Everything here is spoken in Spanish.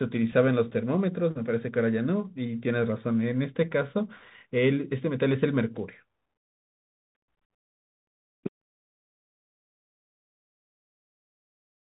utilizaban los termómetros, me parece que ahora ya no, y tienes razón, en este caso, el, este metal es el mercurio.